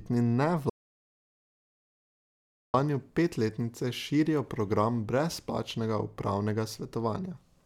nevladni praznovanju petletnice širijo program brezplačnega upravnega svetovanja.